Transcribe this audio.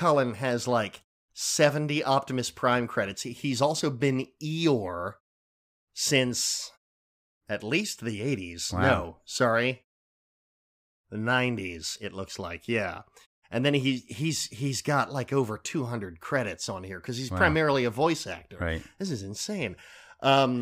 Cullen has like 70 Optimus Prime credits. He's also been Eeyore since at least the 80s. Wow. No, sorry. The 90s it looks like. Yeah. And then he he's he's got like over 200 credits on here cuz he's wow. primarily a voice actor. Right. This is insane. Um